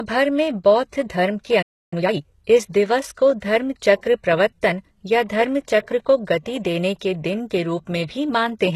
भर में बौद्ध धर्म के अनुयायी इस दिवस को धर्म चक्र प्रवत्तन या धर्म चक्र को गति देने के दिन के रूप में भी मानते